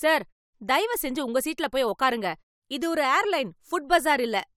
Sir, தயவு செஞ்சு உங்க சீட்ல போய் உட்காருங்க. இது ஒரு ஏர்லைன், புட்பஸார் இல்ல.